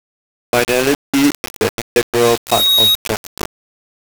finality is an integral part of justice